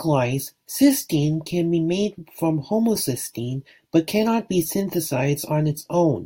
Likewise, cysteine can be made from homocysteine but cannot be synthesized on its own.